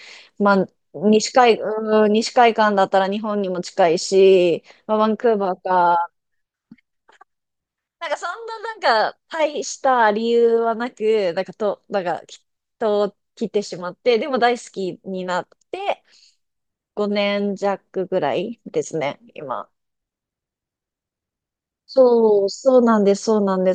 まあ、西海、うん、西海岸だったら日本にも近いし、まあ、バンクーバーか、なんかそんななんか大した理由はなく、なんかと、なんかきっと来てしまって、でも大好きになって5年弱ぐらいですね、今。そう、そうなんです、そうなんで